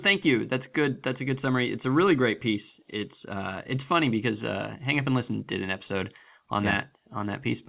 thank you. That's good. That's a good summary. It's a really great piece. It's uh, it's funny because uh, Hang Up and Listen did an episode on yeah. that on that piece,